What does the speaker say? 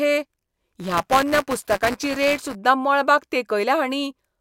हें? ह्या पोन्न्या पुस्तकांची रेट सुद्दां मळबाक तेंकयल्या हाणीं,